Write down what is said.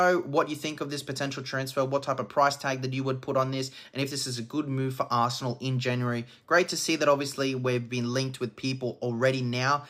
know what you think of this potential potential transfer, what type of price tag that you would put on this, and if this is a good move for Arsenal in January. Great to see that obviously we've been linked with people already now,